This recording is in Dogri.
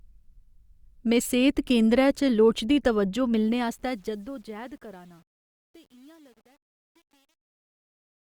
में सेह्त केंदरै च लोड़चदी तवज्जो मिलने आस्तै जद्दोजैह्द करा ना आं ते इ'यां लगदा ऐ जे मेरी सेह्त सरबंधी